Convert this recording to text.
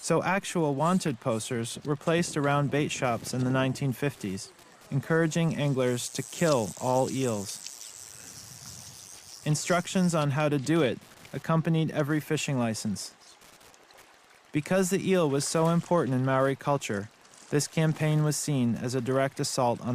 actual wanted posters were placed around bait shops in the 1950s, encouraging anglers to kill all eels. Instructions on how to do it accompanied every fishing license. Because the eel was so important in Maori culture, this campaign was seen as a direct assault on